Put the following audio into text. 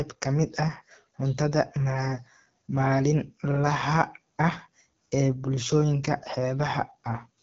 ka mid ah cuntada maalinlaha ah ee bulshooyinka xeebaha ah.